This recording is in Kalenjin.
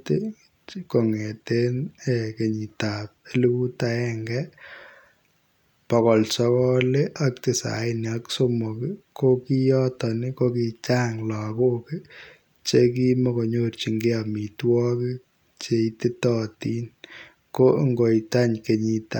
kongeten kenyitab eliput agenge bogol sogol ii ak tisaini ak somok ii kokiyoton kokichang lagok ii chekimogonyorjingee omitwogik cheititotin ko ingoit any kenyitab